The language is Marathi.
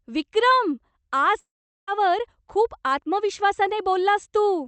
विक्रम! आज मंचावर खूप आत्मविश्वासाने बोललास तू!